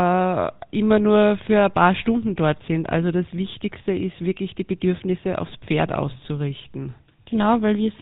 äh, immer nur für ein paar Stunden dort sind. Also das Wichtigste ist wirklich die Bedürfnisse aufs Pferd auszurichten. Genau, weil wir